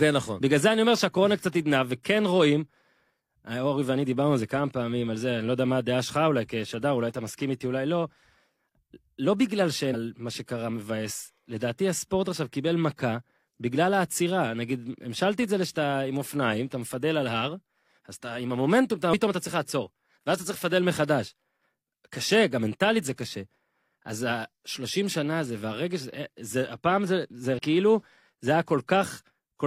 זה נכון. בגלל זה אני אומר שהקורונה קצת עדנה, וכן רואים, אה, אורי ואני דיברנו על זה כמה פעמים, על זה, אני לא יודע מה הדעה שלך אולי כשדר, אולי אתה מסכים איתי, אולי לא. לא בגלל שאין קהל, מה שקרה מבאס. לדעתי הספורט עכשיו קיבל מכה בגלל העצירה. נגיד, המשלתי את זה לשאתה עם אופניים, אתה מפדל על הר, אז אתה עם המומנטום אתה פתאום אתה צריך לעצור. ואז אתה צריך לפדל מחדש. קשה, גם מנטלית זה קשה. אז ה-30 שנה הזה והרגש, אה, זה, הפעם זה, זה כאילו זה היה כל כך, כל